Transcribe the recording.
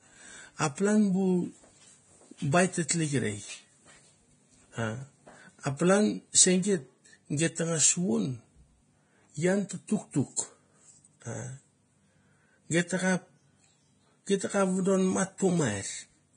a palan bu bai te tlekrei, a palan se geit, geit tangas suvon ian ta tuktuk an geit ta kap vodon mat po mair.